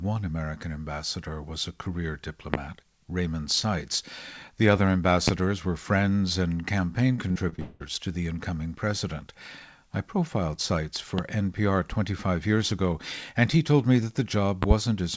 one American ambassador was a career diplomat. Raymond Seitz. The other ambassadors were friends and campaign contributors to the incoming president. I profiled Seitz for NPR 25 years ago, and he told me that the job wasn't as